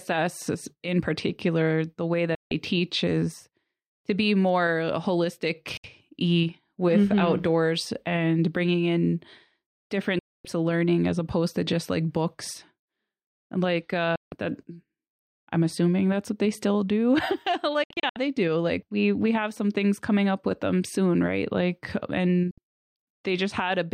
KSS in particular, the way that they teach is to be more holistic e with mm-hmm. outdoors and bringing in different types of learning as opposed to just like books and like uh that I'm assuming that's what they still do. like, yeah, they do. Like we we have some things coming up with them soon, right? Like and they just had a